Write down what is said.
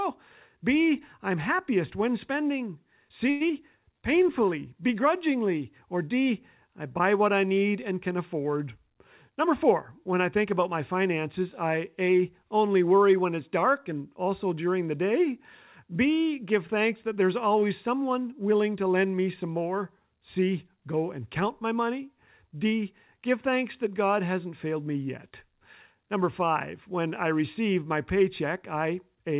B. I'm happiest when spending. C. Painfully, begrudgingly. Or D. I buy what I need and can afford. Number four, when I think about my finances, I A. Only worry when it's dark and also during the day. B. Give thanks that there's always someone willing to lend me some more. C. Go and count my money. D. Give thanks that God hasn't failed me yet. Number five, when I receive my paycheck, I